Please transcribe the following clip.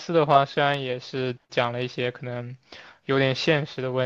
斯的话，虽然也是讲了一些可能有点现实的问